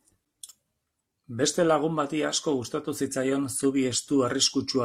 Beste lagun bati asko gustatu zitzaion zubi estu arriskutsuaren